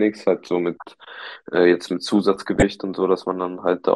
halt so mit, äh, jetzt mit Zusatzgewicht und so, dass man dann halt da